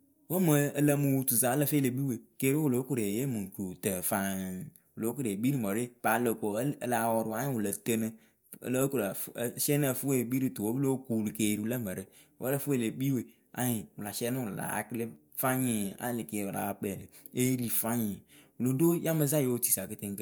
wǝ mɨŋ ǝ lǝǝmɨ wɨ tusa wǝ ǝ lǝ felekpii we keriwe wɨ lóo koreyee mɨŋ jutǝ faŋ wɨlo kore kpii rɨ mɨrɨwe paa lǝko ǝlɨ ǝla pɔrʊ anyɩŋ wɨ lǝ tǝnǝ. olokorǝ ǝfɨ siɛnɩ ǝfɨwʊ ekpii rɨ tuwe pɨlo kuulu keriwu lǝ mǝrǝ wǝ ǝlǝ fɨwʊ ele kpii we anyɩŋ wɨ la sɩɛnɩ wɨla yakɩlɩ fanyɩŋ aʊɩŋ lë keriwu wɨ la pa kpɛlǝ eri fanyɩŋ wɨlo ɖo ya mɨ za yoo tuisa kɨtɨŋkǝ